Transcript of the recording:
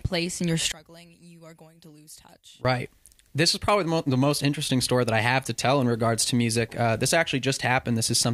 place and you're struggling, you are going to lose touch. Right. This is probably the, mo- the most interesting story that I have to tell in regards to music. Uh, this actually just happened. This is